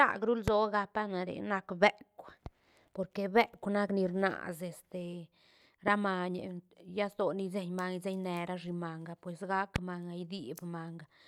sag ru lsoa gappa na re nac beuk porque beuk nac ni rnas este ra maiñe lla sto ni rseñ manga señnerashi manga pues gac manga yi dip manga